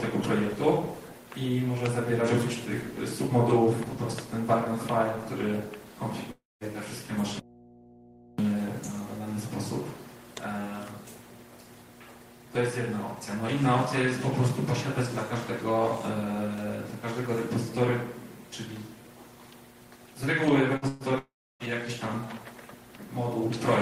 tego projektu i może zabierać oprócz tych submodułów po prostu ten wagon file, który konfiguruje te wszystkie maszyny e, na dany sposób. E, to jest jedna opcja. No inna opcja jest po prostu posiadać dla każdego, e, dla każdego repozytorium, czyli z reguły repozytorium się jakiś tam moduł,